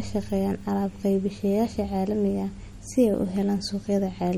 la shaqeeyaan alaab-qeybiyeyaasha caalamiga ah si ay u helaan suuqyada